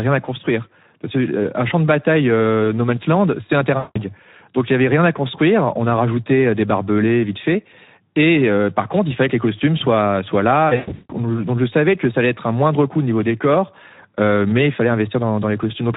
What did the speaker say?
avait rien à construire. Parce qu'un euh, champ de bataille No Man's Land, c'est un terrain vague. Donc il n'y avait rien à construire, on a rajouté des barbelés vite fait. Et euh, par contre, il fallait que les costumes soient, là. Et donc, je savais que ça allait être un moindre coût au niveau décor, euh, mais il fallait investir dans, dans, les costumes. Donc,